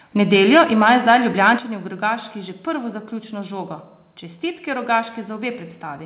V nedeljo imajo zdaj Ljubljančani v Rogaški že prvo zaključno žogo: "Čestitke Rogaški za obe predstavi.